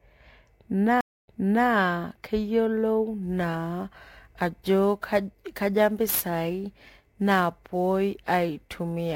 naleyiolou naa aja mpisai napuoi aitumia